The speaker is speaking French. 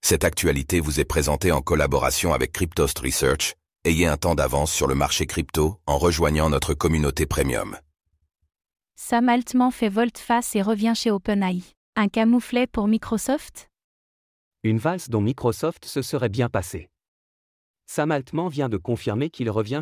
Cette actualité vous est présentée en collaboration avec Cryptost Research. Ayez un temps d'avance sur le marché crypto en rejoignant notre communauté premium. Sam Altman fait volte-face et revient chez OpenAI. Un camouflet pour Microsoft Une valse dont Microsoft se serait bien passé. Sam Altman vient de confirmer qu'il revient